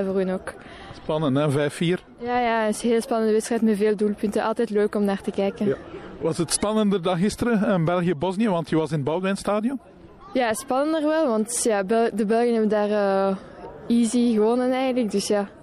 voor hun ook. Spannend hè, 5-4. Ja, ja, het is een heel spannende wedstrijd met veel doelpunten. Altijd leuk om naar te kijken. Ja. Was het spannender dan gisteren in België-Bosnië, want je was in het Boudewijnstadion? Ja, spannender wel, want ja, de Belgen hebben daar eh, easy gewonnen eigenlijk, dus ja.